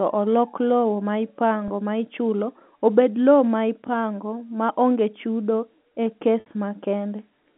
olok lowo ma ipango ma ichulo obed lowo ma ipango ma onge chudo e kes makende.